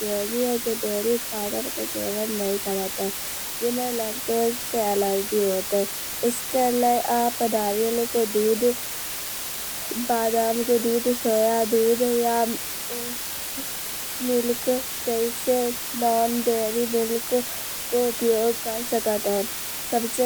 उपयोगी है। जो डेयरी उत्पादन को सेवन नाही करत है। जिन्हे लक्टोज से एलर्जी होत है। इसके लये आप नारियल को दूध, बदाम को दूध, सोया दूध या पोष्टिक मिल्क जैसे नॉन डेयरी मिल्क को उपयोग कर सकत है। सबसे